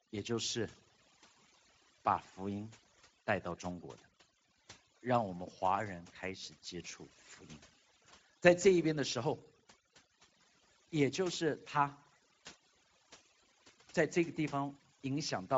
也就是把福音带到中国的，让我们华人开始接触福音。在这一边的时候，也就是他在这个地方影响到